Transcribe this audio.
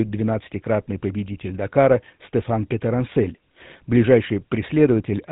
12-кратный победитель Дакара Стефан Петерансель. Ближайший преследователь